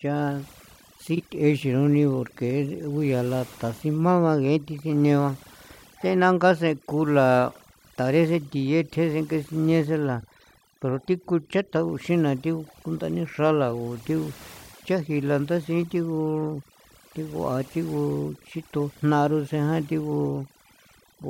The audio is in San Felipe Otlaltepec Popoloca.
cha sith'exe oniro porque tsee ngu yala ta sima ba ngee thi sine ba thea nangaa see kon la tarexe thiye thjesen sine senla poro thi ku cha ta nguxina thi ngundani xra lagu thigu cha ji landa ndasi thigu thigu a chigu chitujna rusen a thigu